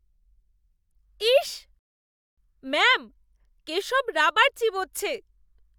Is! Ma'am, Keshab rubber চিবোচ্ছে।